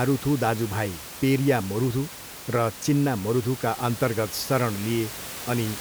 मारुथू दाजुभाइ पेरिया मरुधू र चिन्ना मरुधूकाअन्तर्गत शरण लिए अनि